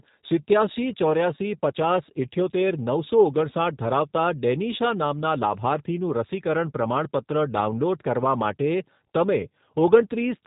સિત્યાસી ચોર્યાસી પચાસ ઇઠ્યોતેર નવસો ઓગણસાઠ ધરાવતા ડેનિશા નામનાં લાભાર્થીનું રસીકરણ પ્રમાણપત્ર ડાઉનલોડ કરવા માટે તમે ઓગણત્રીસ